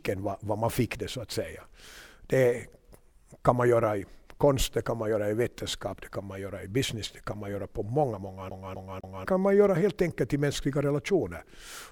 än vad, vad man fick det så att säga. Det kan man göra i konst, det kan man göra i vetenskap, det kan man göra i business, det kan man göra på många, många andra kan man göra helt enkelt i mänskliga relationer.